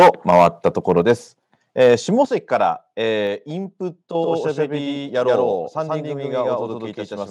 を回ったところです。えー、下関から、えー、インプットおしゃべり野郎3人組がお届けいたしま